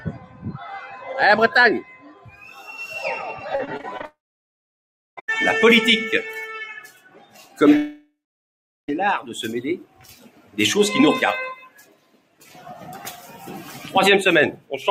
Allez hein, Bretagne La politique Comme l'art de se mêler des choses qui nous regardent. Troisième semaine, on